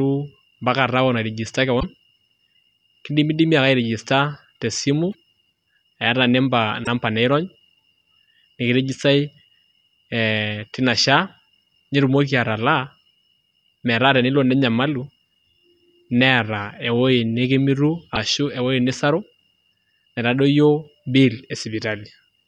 mpaka taun ai regester kewon, indimidimi ake ai register tesimu eeta namaba niirony niki registae tina sha nitumoki atalaa metaa tenelo ninyamalu niata ewoi nikimitu ashu enisarunaito.